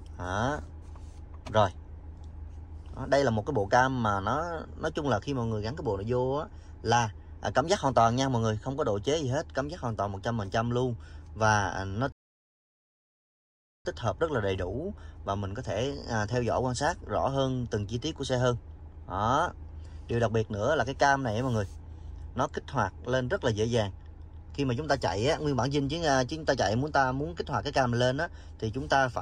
đó rồi đây là một cái bộ cam mà nó nói chung là khi mọi người gắn cái bộ này vô á là à, cảm giác hoàn toàn nha mọi người không có độ chế gì hết cảm giác hoàn toàn 100% luôn và à, nó tích hợp rất là đầy đủ và mình có thể à, theo dõi quan sát rõ hơn từng chi tiết của xe hơn đó điều đặc biệt nữa là cái cam này mọi người nó kích hoạt lên rất là dễ dàng khi mà chúng ta chạy á, nguyên bản dinh chứ chúng ta chạy muốn ta muốn kích hoạt cái cam lên á thì chúng ta